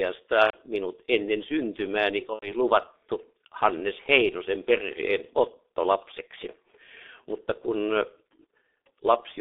oikeastaan minut ennen syntymääni luvattu Hannes Heinosen perheen ottolapseksi. Mutta kun lapsi